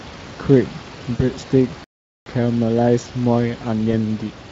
Crepe Breadsticks Caramelized Maui Onion Dip